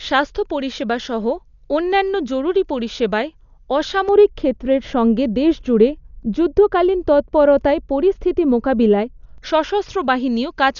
স্বাস্থ্য পরিষেবা সহ অন্যান্য জরুরি পরিষেবায় অসামরিক ক্ষেত্রের সঙ্গে দেশজুড়ে যুদ্ধকালীন তৎপরতায় পরিস্থিতি মোকাবিলায় সশস্ত্রবাহিনীও কাজ